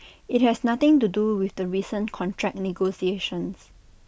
IT has nothing to do with the recent contract negotiations